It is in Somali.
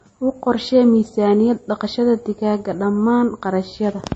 U qorshee miisaaniyad dhaqashada digaaga dhammaan kharashyada.